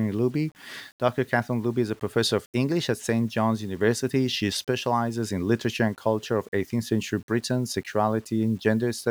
Lubey. Dr. Kathleen Lubey is a professor of English at St. John's University. She specializes in literature and culture of 18th century Britain, sexuality and gender